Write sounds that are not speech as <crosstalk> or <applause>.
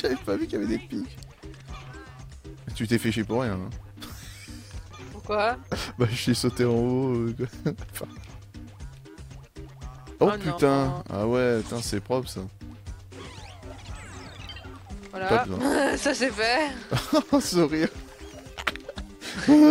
J'avais pas vu qu'il y avait des pics Tu t'es fait chier pour rien. Hein. Pourquoi <laughs> Bah, je suis sauté en haut. Euh, <laughs> oh, putain Ah ouais, putain, c'est propre ça. Voilà. ça c'est fait. oh, sourire.